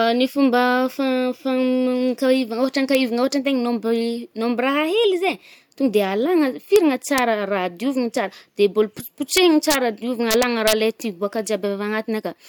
Ny fomba fa-fanan-fankahivagna ôhatra ankahivagna ôhatra antegna nomba rômbrotra hely zay, to de alàgna le, firagna tsara raha, diovigny tsara de bôla potsipotsehigny tsara, diovigna alàgna raha le ti ivoàka jiaby agnatiny kà.